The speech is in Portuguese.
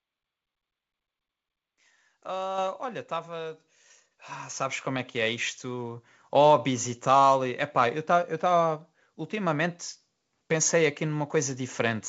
Ah, olha, estava. Ah, sabes como é que é isto? Hobbies e tal. E, epá, eu estava. eu tá, ultimamente pensei aqui numa coisa diferente,